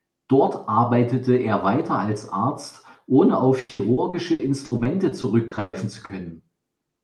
Dort arbeitete er weiter als Arzt, ohne auf chirurgische Instrumente zurückgreifen zu können.